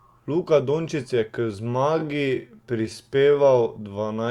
Luka Dončić je k zmagi prispeval